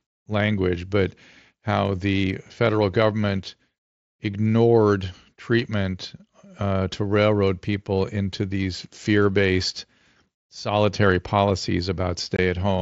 language, but how the federal government ignored treatment uh, to railroad people into these fear based solitary policies about stay at home